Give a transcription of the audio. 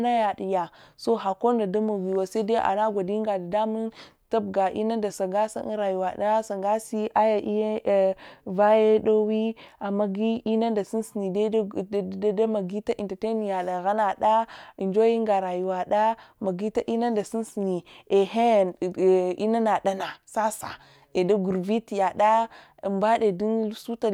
sede hakonu ɗamogiwa sede anamagi goɗiya unga ɗaɗa muntuba inunda sungasa unrayuwada sungase ivavaye ɗowi magi-inun ə sunsunaye dardamagita entertaining nada, joy unga rayuwada, magwu nɗa sunsunaye inanadaya sasa nda gurviti yada mbade dunsulami